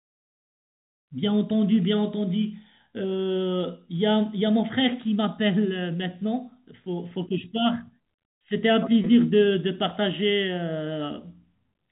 Bien entendu, bien entendu. Euh, Il y a, il y a mon frère qui m'appelle euh, maintenant. Faut, faut que je pars. C'était un plaisir de, de partager euh,